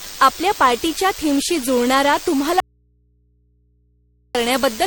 आपल्या पार्टीच्या थीमशी जुळणारा तुम्हाला करण्याबद्दल